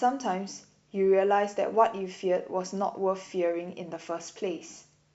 sometimes you realise that what you feared was not worth fearing in the first place